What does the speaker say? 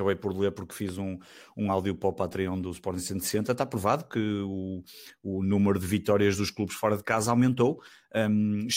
acabei por ler porque fiz um, um áudio para o Patreon do Sporting 160, está provado que o, o número de vitórias dos clubes fora de casa aumentou um,